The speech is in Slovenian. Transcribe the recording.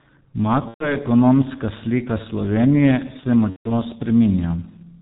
Makroekonomska slika Slovenije se močno spreminja.